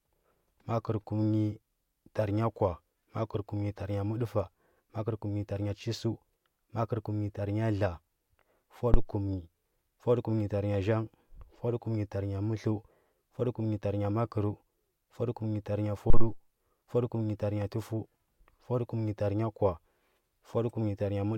fudəkum nyi, fudəkum nyi tarnya zhang fudəu kumm ny tar nya mətləu fudzu kun nyi tar nya fudəu, fudzu kumn nyi tarnya tufeu, fudəu kum nyi tarnya kwa, fudəu kum nyi tarnya